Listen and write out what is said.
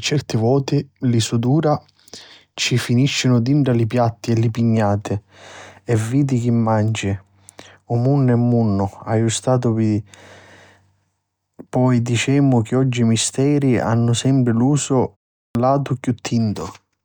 certi voti li sudura ci finiscinu dintra li piatti o li pignati, e vidi chi manci. Munnu è e munnu ha' statu, poi dicemu chiogni misteri havi sempri lu so latu chiù tintu.